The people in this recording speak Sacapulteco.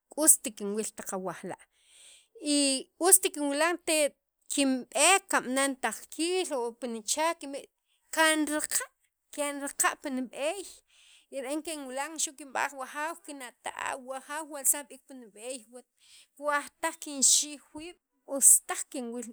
ust kinwil taq awaj la' y ust kinwilan te kinb'eek kanb'ana' nitaqkiil o pi nichaak kinb'eek kanraqa' keraqa' pi nib'eey ere'en kenwilan xu' kinb'aj wujaab' kinata'a' wujaaw walsaj b'iik pi nib'eey kuwaj taj kinxiij wiib' ustaj kinwiil